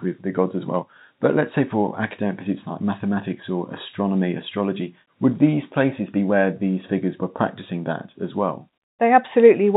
with the gods as well. But let's say for academic pursuits like mathematics or astronomy, astrology, would these places be where these figures were practicing that as well? They absolutely